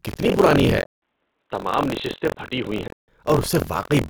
کتنی پرانی ہے۔ تمام نشستیں پھٹی ہوئی ہیں اور اس سے واقعی